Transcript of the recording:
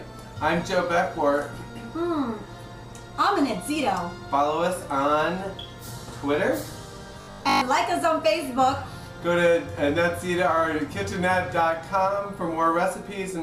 I'm Joe Beckworth. Hmm. I'm an Edzito. Follow us on Twitter. And like us on Facebook. Go to uh, nutsetourkitchenette.com for more recipes and